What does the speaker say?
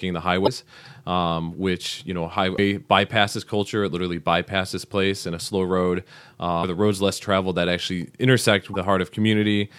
the highways, um, which you know high, highway bypasses culture. It literally bypasses place, and a slow road uh, the roads less traveled that actually intersect the heart of community